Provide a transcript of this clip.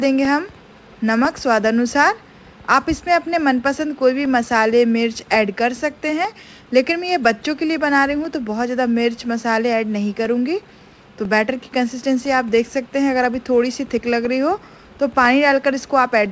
देंगे हम नमक स्वाद अनुसार आप इसमें अपने मनपसंद कोई भी मसाले मिर्च ऐड कर सकते हैं लेकिन मैं ये बच्चों के लिए बना रही हूँ तो बहुत ज़्यादा मिर्च मसाले ऐड नहीं करूँगी तो बैटर की कंसिस्टेंसी आप देख सकते हैं अगर अभी थोड़ी सी थिक लग रही हो तो पानी डालकर इसको आप